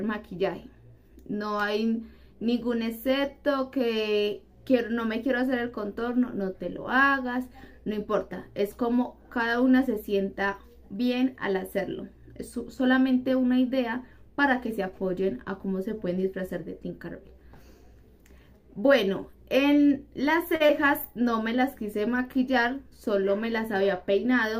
maquillaje no hay ningún excepto que, que no me quiero hacer el contorno no te lo hagas no importa, es como cada una se sienta bien al hacerlo. Es solamente una idea para que se apoyen a cómo se pueden disfrazar de Tinkerbell. Bueno, en las cejas no me las quise maquillar, solo me las había peinado.